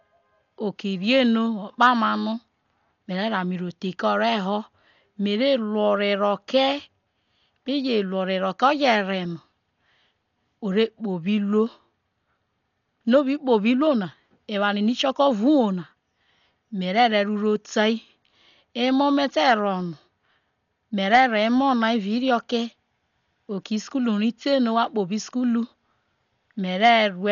okirie no, o kpama no me re ro ame ro the ke ore ho, mere wo ore ro ke, me je ino re no, ore kpoobi iruo, no bi kpobi uluo na eware ne ikioko evao uwo na mere re ero ro tai emo me te ro no, me re ro emo na evao irioke, oke isukulu ri te no wha kpo obo isukulu, me re rue